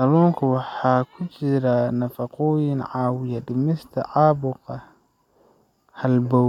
Kalluunka waxaa ku jira nafaqooyin caawiya dhimista caabuqa